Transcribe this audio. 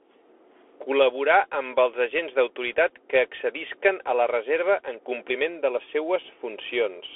Col·laborar amb els agents d'autoritat que accedisquen a la Reserva en compliment de les seues funcions.